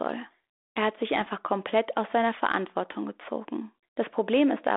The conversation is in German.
soll. Er hat sich einfach komplett aus seiner Verantwortung gezogen. Das Problem ist